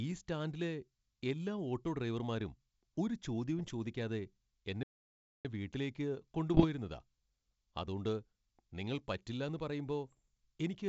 ഈ സ്റ്റാൻഡിലെ എല്ലാ ഓട്ടോ ഡ്രൈവർമാരും ഒരു ചോദ്യവും ചോദിക്കാതെ എന്നെ വീട്ടിലേക്ക് കൊണ്ടുപോയിരുന്നതാ , അതോണ്ട് നിങ്ങൾ പറ്റില്ലാന്ന് പറയുമ്പോ എനിക്ക്